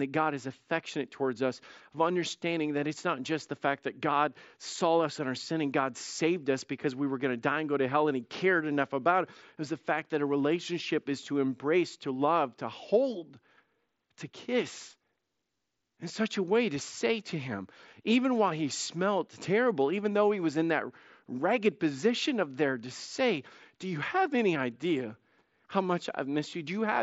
that God is affectionate towards us, of understanding that it's not just the fact that God saw us in our sin and God saved us because we were going to die and go to hell and He cared enough about it. It was the fact that a relationship is to embrace, to love, to hold, to kiss in such a way to say to him, even while he smelt terrible, even though he was in that ragged position of there, to say, Do you have any idea how much I've missed you? Do you have